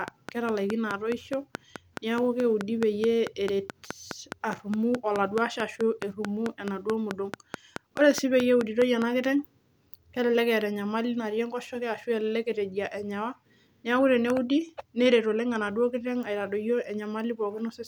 ketalaikini aa toisho niaku keudi peyie eret atumu oladuashe ashum etumu enaduo mudong. Ore si pe uditoi enakiteng kelelek etaa enyamali nati enkoshoke ashu elek itaji enyor niaku teneudi nelek oleng enaduo nkiteng arodoyio enyamali pokin osesen